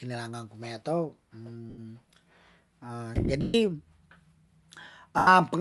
kinelanganku mea tou jadi,